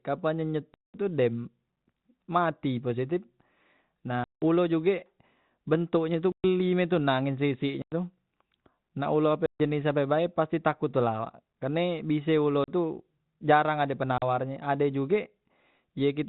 kapan ye nyetuk tu dem mati positip nah ulo juge bentoknyo tu geli mak itu nah ngan sisek tu nak ulo ape jenis nye bae pasti takut tula awak karne bise ulo tu jarang ade penawar nye, ade juge ye kite